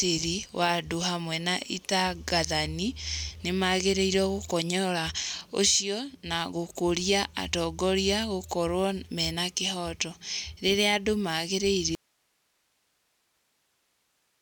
wa andũ hamwe na itangathani, nĩ maagĩrĩrwo gũkonyora ũcio na gũkũria atongoria gũkorwo mena kĩhoto. Rĩrĩa andũ maagĩrĩirio